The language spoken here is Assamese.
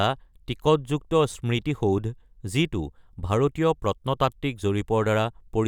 টিকটযুক্ত স্মৃতিসৌধ, যিটো ভাৰতীয় প্ৰত্নতাত্ত্বিক জৰীপৰ দ্বাৰা